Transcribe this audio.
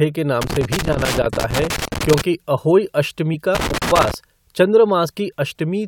के नाम से भी जाना जाता है क्योंकि अहोई अष्टमी का उपवास चंद्र मास की अष्टमी